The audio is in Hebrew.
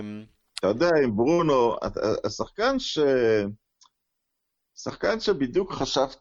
אתה יודע, עם ברונו, השחקן ש... שחקן שבדיוק חשבתי